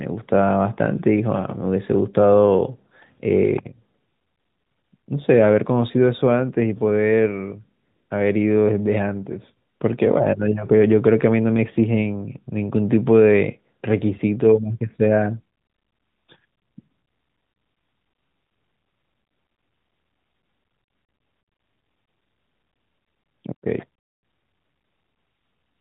me gusta bastante, hijo, ah, me hubiese gustado, eh, no sé, haber conocido eso antes y poder haber ido desde antes, porque bueno, yo creo, yo creo que a mí no me exigen ningún tipo de requisito más que sea, ok.